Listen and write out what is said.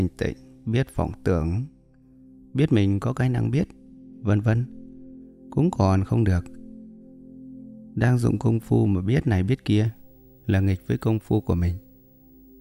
tịnh, biết vọng tưởng, biết mình có cái năng biết, vân vân. Cũng còn không được. Đang dụng công phu mà biết này biết kia là nghịch với công phu của mình.